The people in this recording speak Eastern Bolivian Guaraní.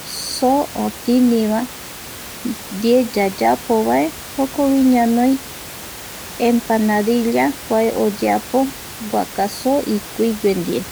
so otini ndie yayapovae jokovi ñanoi empanadilla kua oyeapo guaka soo ikuigue ndie